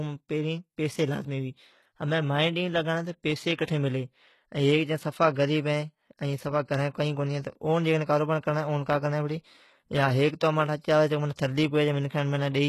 پئسی لازمی ھوی۔ پئسی کٹھی ملی۔ ھیک غریب ھی۔ گھریں کئیں کو ھی۔ اون کاروبار کرنڑا ھی۔ کا کرنڑی پڑی۔ ھیک تھر دیپ ھی، منکھان ڈئی